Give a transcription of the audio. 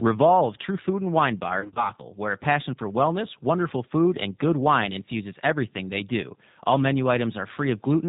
Revolve True Food and Wine Bar in Bothell, where a passion for wellness, wonderful food, and good wine infuses everything they do. All menu items are free of gluten,